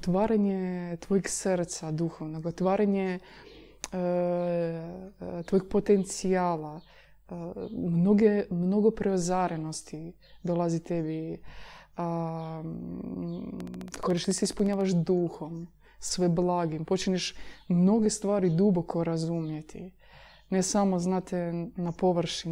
otvaranje tvojeg srca duhovnog, otvaranje e, tvojeg potencijala, e, mnogo preozarenosti dolazi tebi, koriš ti se ispunjavaš duhom, sve blagim, počinješ mnoge stvari duboko razumjeti. Ne samo, znate, na površini,